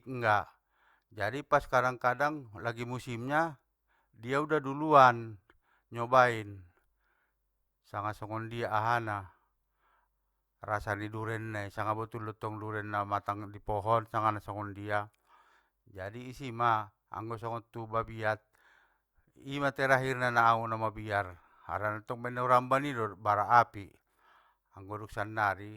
ngga. Jadi paskadang kadang, lagi musimya dia udah duluan nyobain, sanga songondia ahana rasa niduren nai sanga botul do tong duren namatang i pohon, sanga na songondia, jadi isima, anggo songon tu babiat, ima terahir na au namabiar harana tong baen naurambani do dot bara api, anggo dung sannari